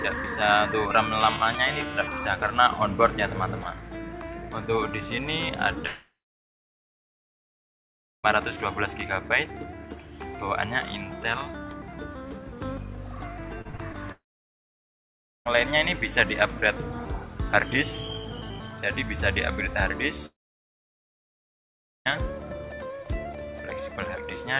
tidak bisa untuk RAM lamanya ini tidak bisa karena onboardnya teman-teman untuk di sini ada 512 GB bawaannya Intel lainnya ini bisa di upgrade harddisk jadi bisa di upgrade harddisk fleksibel harddisknya